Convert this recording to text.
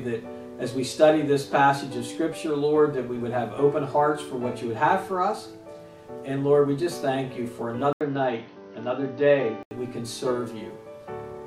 that as we study this passage of Scripture, Lord, that we would have open hearts for what you would have for us. And Lord, we just thank you for another night, another day that we can serve you.